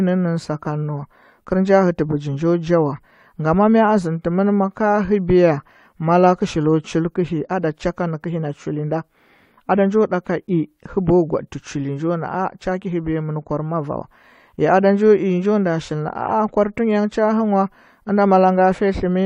nɚnnɚnɚ sakan wa, kɚr nja hɚtɚ biji njo jawa. Ngama mya azɚndɚtɚmɚn maka hɚbiya malɚkɚ shilo chulkɚhi adaticha ka nɚkɚhna chuli nda ada njo ɗakai hɚba gwaɗɚtɚ chuli njo na a cha ki hɚbuyamɚn kwarmarwa war ya adanjo i njonda shilna aa kwar tunyangɚ cha hɚ nwa, ɚnda malanga fiya tlɚmɚnyi